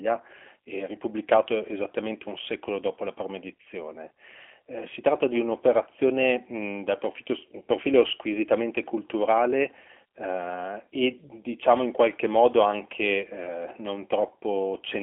e ripubblicato esattamente un secolo dopo la prima edizione. Eh, si tratta di un'operazione mh, dal profilo, profilo squisitamente culturale eh, e diciamo in qualche modo anche eh, non troppo